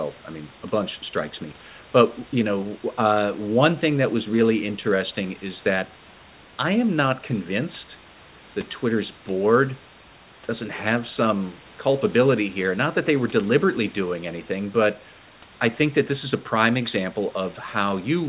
Well, I mean, a bunch strikes me. But, you know, uh, one thing that was really interesting is that I am not convinced that Twitter's board doesn't have some culpability here. Not that they were deliberately doing anything, but I think that this is a prime example of how you